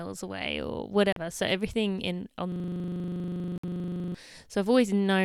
away or whatever. So everything in on So I've always